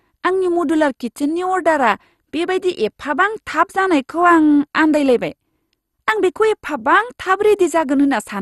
आंनि मडुलार किचेननि अर्डारआ बे बायदि एफाबां थाब जानायखौ आं आनदाय लायबाय। आं बेखौ एफाबां थाब रेडि जागोन होन्ना